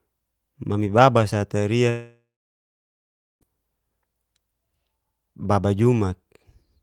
mami baba sa ataria baba jumat,